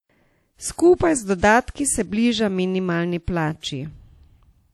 Skupaj z dodatki se bliža minimalni plači.